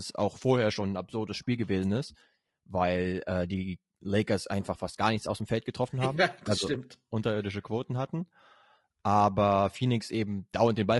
es auch vorher schon ein absurdes Spiel gewesen ist, weil äh, die Lakers einfach fast gar nichts aus dem Feld getroffen haben. Ja, das also stimmt. Unterirdische Quoten hatten. Aber Phoenix eben dauernd den Ball